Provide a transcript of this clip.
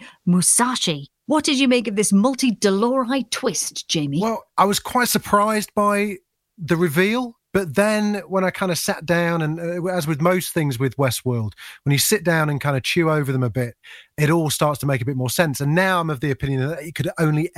Musashi. What did you make of this multi Dolorite twist, Jamie? Well, I was quite surprised by the reveal. But then when I kind of sat down, and uh, as with most things with Westworld, when you sit down and kind of chew over them a bit, it all starts to make a bit more sense. And now I'm of the opinion that it could only